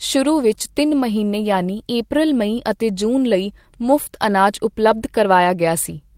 ਸ਼ੁਰੂ ਵਿੱਚ ਤਿੰਨ ਮਹੀਨੇ ਯਾਨੀ ਅਪ੍ਰੈਲ, ਮਈ ਅਤੇ ਜੂਨ ਲਈ ਮਫ਼ਤ ਅਨਾਜ ਉਪਲੱਬਧ ਕਰਵਾਇਆ ਗਿਆ ਸੀ।